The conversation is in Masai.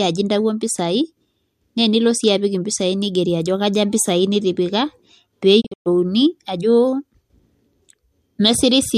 ajo inoto mpisai na enilo si apik mpisai nigeri ajo kaja mpisai nitipika peyiolouni ajo nesiri si